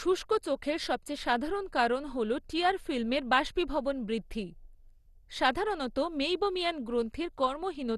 শুষ্ক চোখের সবচেয়ে সাধারণ কারণ হল টিয়ার ফিল্মের বাষ্পীভবন বৃদ্ধি, সাধারণত মেইবোমিয়ান গ্রন্থির কর্মহীনতার